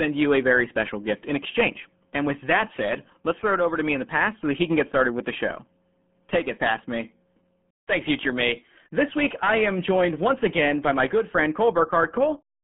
send you a very special gift in exchange. And with that said, let's throw it over to me in the past so that he can get started with the show. Take it past me. Thanks, future me. This week I am joined once again by my good friend Cole Burkhardt. Cole,